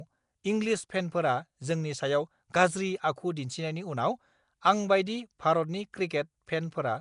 English फेनफोरा जोंनि सायाव गाज्रि आखु दिन्थिनायनि उनाव आंबायदि भारतनि क्रिकेट फेनफोरा